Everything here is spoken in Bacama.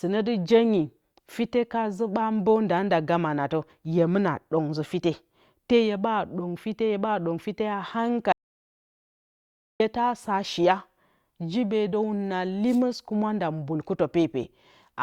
sɨnǝ dɨ jengifite ka zú ɓa mabǝ nds dɨ gama naatǝ hye mɨna dǝng nz. u fite te hyeɓa dǝng hyeta dǝng fite a hankale hyeta saashiya jibe dǝw naa limis nda mbulkɨtǝ pepe